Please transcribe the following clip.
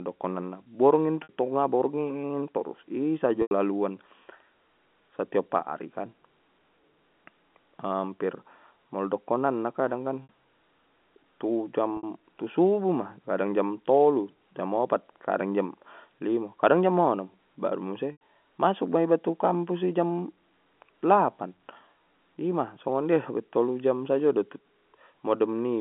dokonan na borngin tonga borngin torus i sajo laluon satiop ari kan hampir molo dokonan na kadang kan tu jam tu subuh ma kadang jam tolu jam opat kadang jam lima kadang jam onom baru muse masuk ma iba tu kampus i jam lapan ima songon dia get tolu jom sajo do modom